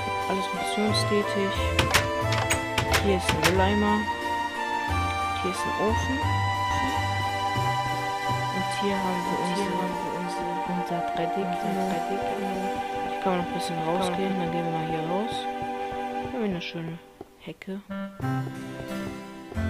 alles funktionstätig. Hier ist ein Mülleimer, hier ist ein Ofen und hier haben wir unsere, unser 3D-Kino. Hier kann man noch ein bisschen rausgehen, dann gehen wir mal hier raus. Hier haben wir eine schöne Hecke